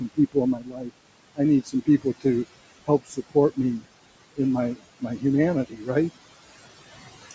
people in my life. I need some people to help support me in my, my humanity, right?